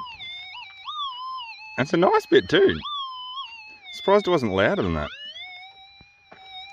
That's a nice bit, too. Surprised it wasn't louder than that.